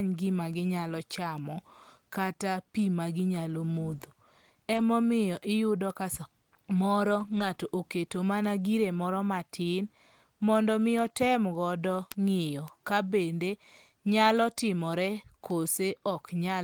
gima ginyalo chamo kata pi maginyalo modho. E momiyo iyudo ka samoro ng'ato oketo mana gire moro matin mondo mi otem godo ng'iyo ka bende nyalo timore koso ok nyal